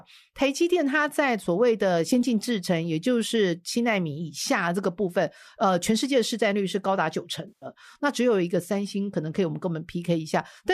台积电它在所谓的先进制程，也就是七纳米以下这个部分，呃，全世界市占率是高达九成的。那只有一个三星可能可以我们跟我们 PK 一下，但